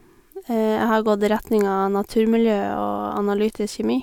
Jeg har gått retninga naturmiljø og analytisk kjemi.